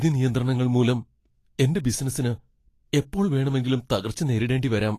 നിയന്ത്രണങ്ങൾ മൂലം എന്റെ ബിസിനസ്സിന് എപ്പോൾ വേണമെങ്കിലും തകർച്ച നേരിടേണ്ടി വരാം